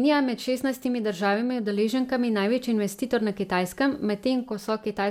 je med šestnajstimi državami udeleženkami največji investitor na Kitajskem, medtem ko so kitajske